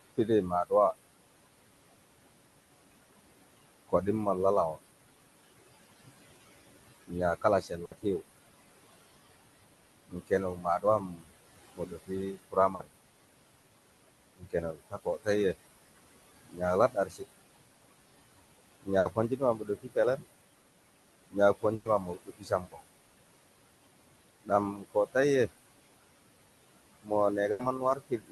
Pịdị maad waa. Kọɗịm mọn la lawọ nyaag ka Lasẹn Lakịụ n kẹnụk maadwaam mọ ɗọpị puramari n kẹnụk ta kọtẹịjẹ nyaag La ɗarsị nyaag pọnjị waam mọ ɗọpị pẹlẹm nyaag pọnjị waam mọ ɗọpị samkọn ɗam kọtẹịjẹ mọnẹ ka mọn war pịdị